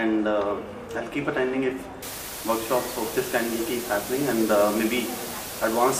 And uh, I'll keep attending if workshops of this kind will keep happening and uh, maybe advanced